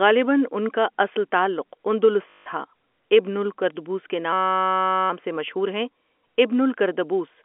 غالباً ان کا اصل تعلق اندلس تھا ابن الکردبوس کے نام سے مشہور ہیں ابن الکردبوس